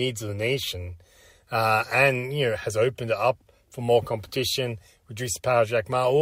needs of the nation, uh, and you know has opened it up for more competition, reduce the power of Jack Ma, all